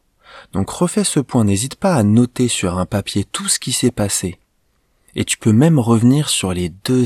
Donc refais ce point, n'hésite pas à noter sur un papier tout ce qui s'est passé. Et tu peux même revenir sur les deux